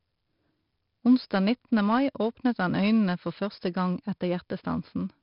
Onsdag 19. mai åpnet han øynene for første gang etter hjertestansen.